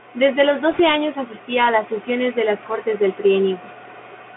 Desde los doce años asistía a las sesiones de las Cortes del Trienio.